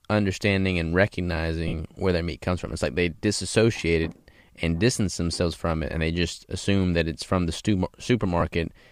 understanding and recognizing where their meat comes from. It's like they disassociate it and distance themselves from it, and they just assume that it's from the stu- supermarket,